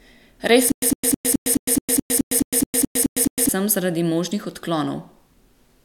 Res predvsem zaradi možnih odklonov.